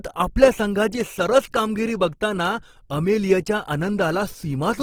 आपल्या संघाची सरस कामगिरी बघताना अमेलियाच्या आनंदाला सीमाच